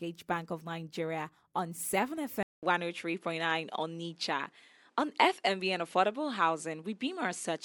Mortgage Bank of Nigeria on 7FM 103.9 on Nicha. On and Affordable Housing, we beam our